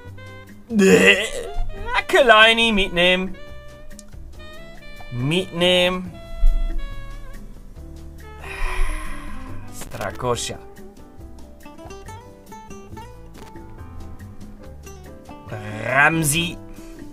Kleini mitnehmen. Mitnehmen. Stragosia. Ramsi.